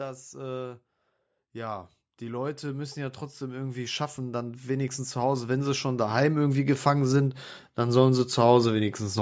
dass äh, ja die Leute müssen ja trotzdem irgendwie schaffen, dann wenigstens zu Hause, wenn sie schon daheim irgendwie gefangen sind, dann sollen sie zu Hause wenigstens